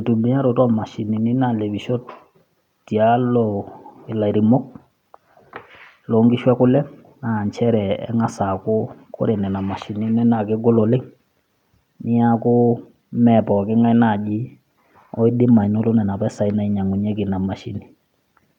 enkitumiyaroto oo mashinini nalepisho tialo ilairemok, loo inkishu e kule naa nchere eng'as aaku ore nena mashinini naa kegol oleng, neaku , mee pooki ngai nang'as naaji ainoto nena pisai nainyangunyeki ina mashini.